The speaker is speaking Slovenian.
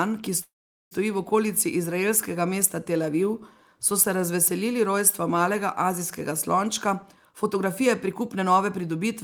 Gan, ki stoji v okolici izraelskega mesta Tel Aviv, so se razveselili rojstva malega azijskega slončka, fotografije prikupne nove pridobitve